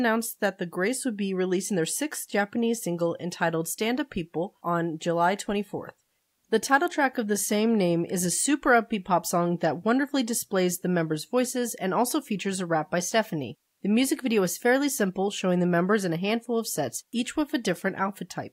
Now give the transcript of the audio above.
announced that The Grace would be releasing their sixth Japanese single entitled Stand Up People on July 24th. The title track of the same name is a super upbeat pop song that wonderfully displays the members' voices and also features a rap by Stephanie. The music video is fairly simple, showing the members in a handful of sets, each with a different outfit type.